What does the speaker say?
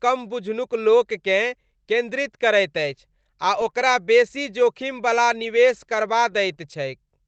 कम बुझनुक लोक केँ केंद्रित करैत अछि आ ओकरा बेसी जोखिमवला निवेश करबा दैत छैक।